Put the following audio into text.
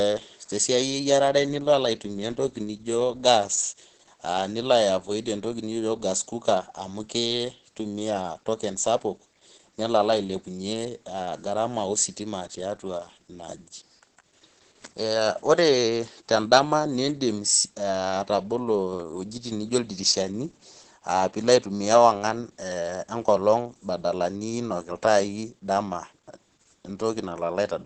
tesiai nijo eyiarare nilo aitumia entoki nijo gas amu kitumia token sapuk nelo ailepunye garama ositima tiatua inaaji ore dama nilo abol ldirishani pilo aitumia ewangan enkaji entoki nalo